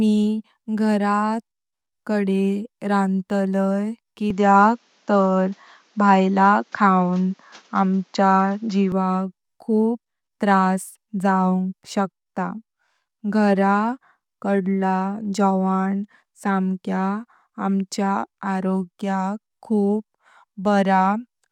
मी घरांत कडे रंतलाय किद्याक तार भायल खाऊं आमका जीवांक खूब त्रास जाव शकता। घराकडलां जावांव समके आमका आरोग्याक खूब बरां